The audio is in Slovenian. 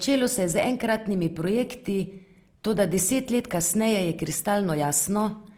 Začelo se je z enkratnimi projekti, toda deset let kasneje je kristalno jasno,